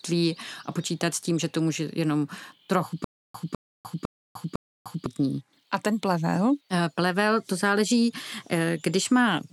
a počítat s tím, že to může jenom trochu kvalitní. A ten plevel? Eh, plevel, to záleží, eh, když má